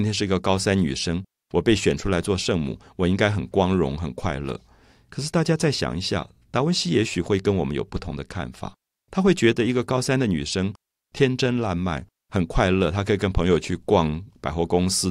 天是一个高三女生，我被选出来做圣母，我应该很光荣很快乐。可是大家再想一下，达文西也许会跟我们有不同的看法。他会觉得一个高三的女生。天真烂漫，很快乐。她可以跟朋友去逛百货公司，